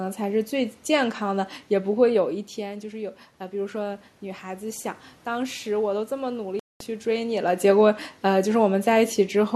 能才是最健康的，也不会有一天就是有呃，比如说女孩子想，当时我都这么努力去追你了，结果呃，就是我们在一起之